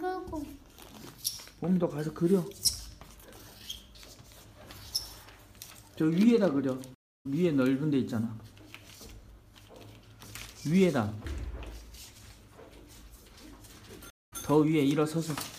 동그공 곰도 가서 그려 저 위에다 그려 위에 넓은 데 있잖아 위에다 더 위에 일어서서